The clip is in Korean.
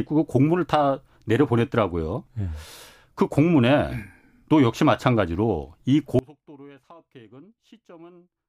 있고 그 공문을 다 내려보냈더라고요. 네. 그 공문에 또 역시 마찬가지로 이